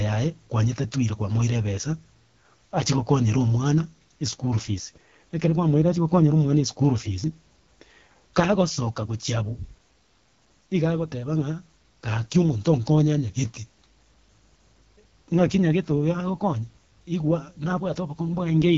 yaaye kwanyetatwire kwamoire ebesa, ache gokonyera omwana eschool fees. Ekero kwamoire achi gokonyera omwana eschool fees, kagosoka gochia abwo, iga agoteba ng'a, gaki omonto onkonya nyagete ng'aki nyagete oyo agokonya, igwa nabwate obokong'u bwaenge